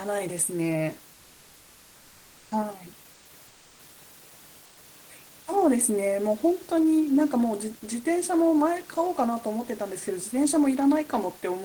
ないですね。はい。そうですね。もう本当になんかもうじ自転車も前買おうかなと思ってたんですけど、自転車もいらないかもって思